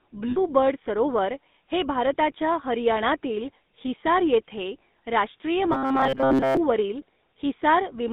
blue bird सरोवर हे भारताच्या हरियाणातील हिसार येथे राष्ट्रीय महामार्ग नऊ वरील हिसार